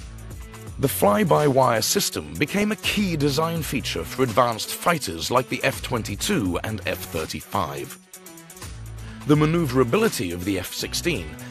The fly-by-wire system became a key design feature for advanced fighters like the F-22 and F-35. The maneuverability of the F-16